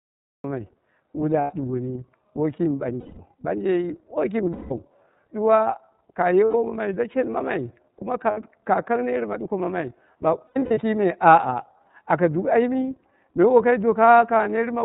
ammamai wu la ɗuwoni woi ki mɨ ɓanjeu, ɓanjei woi ki mɨ ɗuwau, ɗuwa kaye woma mai la shen mammai har ka kang ner ma ɗuko mammai ɓanje kime aa aka duu ayimi me wokai doka kang ngha net